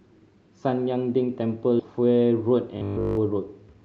San Lian Deng Temple Edgware Road and Flower Road